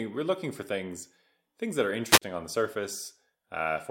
we're looking for things, things that are interesting on the surface, uh,